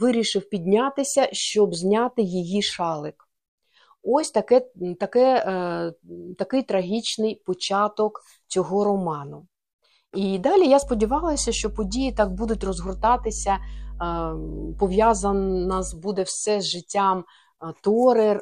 вирішив піднятися, щоб зняти її шалик. Ось таке, таке, е, такий трагічний початок цього роману. І далі я сподівалася, що події так будуть розгортатися, е, пов'язано буде все з життям е, Торер, е,